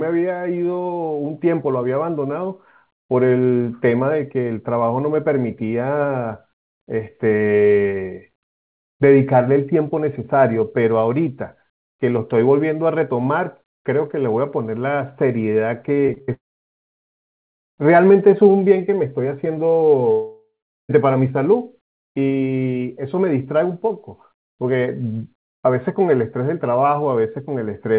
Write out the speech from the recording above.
me había ido un tiempo, lo había abandonado por el tema de que el trabajo no me permitía, este, dedicarle el tiempo necesario, pero ahorita que lo estoy volviendo a retomar, creo que le voy a poner la seriedad que, que realmente eso es un bien que me estoy haciendo realmente para mi salud y eso me distrae un poco, porque a veces con el estrés del trabajo, a veces con el estrés